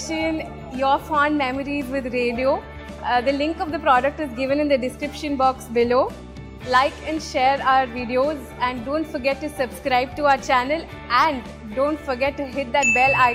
section your fond memories with radio. Uh, the link of the product is given in the description box below. Like and share our videos and don't forget to subscribe to our channel and don't forget to hit that bell